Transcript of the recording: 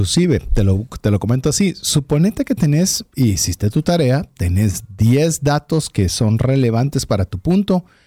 Inclusive, te lo, te lo comento así, suponete que tenés, y hiciste tu tarea, tenés 10 datos que son relevantes para tu punto,